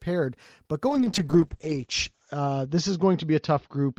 prepared. But going into Group H, uh, this is going to be a tough group.